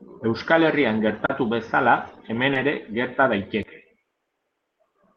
Euskal Herrian gertatu bezala, hemen ere gerta daiteke.